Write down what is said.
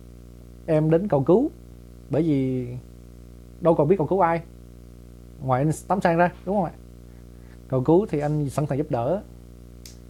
em đến cầu cứu bởi vì đâu còn biết cầu cứu ai ngoài anh tắm sang ra đúng không ạ cầu cứu thì anh sẵn sàng giúp đỡ